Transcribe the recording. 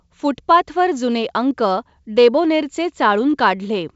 फुटपाथवर जुने अंक डेबोनेरचे चाळून काढले